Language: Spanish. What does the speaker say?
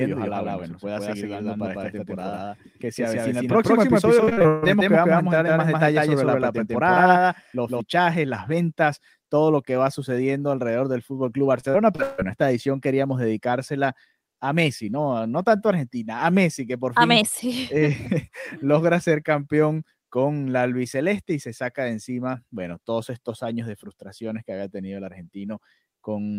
viendo y ojalá, bueno, se pueda seguir dando para esta temporada que se avecina. El próximo episodio les prometemos que vamos a entrar en más detalles sobre la pretemporada, los fichajes, las ventas, todo lo que va sucediendo alrededor del Fútbol Club Barcelona, pero bueno, esta edición queríamos dedicársela a Messi, no, no tanto a Argentina, a Messi, que por fin eh, logra ser campeón con la albiceleste y se saca de encima, bueno, todos estos años de frustraciones que había tenido el argentino con